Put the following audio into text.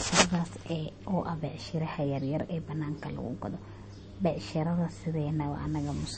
,becsharadas oo eh tan yaryar oo bananka lagu gadho waa kuwo muhiim u ah nolosha bulshada,